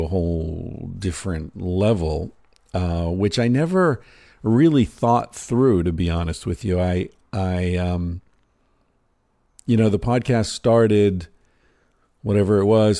a whole different level, uh, which I never really thought through. To be honest with you, I I um, you know the podcast started whatever it was